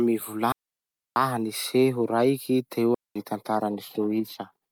mivolagna raha-niseho raiky teo gny tantaran'i Soisa?